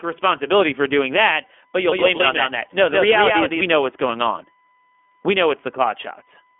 responsibility for doing that, but you'll blame it on that. No, the reality is we know what's going on. We know it's the clot shots.